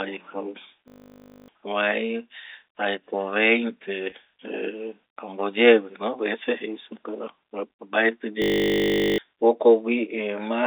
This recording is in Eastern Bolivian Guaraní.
vi ko kurei jaeko veinte ˂hesitation˃ veces mbaeti ye jokogüi ˂hesitation˃ ma